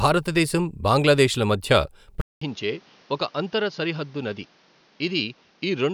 భారతదేశం, బంగ్లాదేశ్ ల మధ్య ప్రవహించే ఒక అంతర సరిహద్దు నది, ఇది ఈ రెండు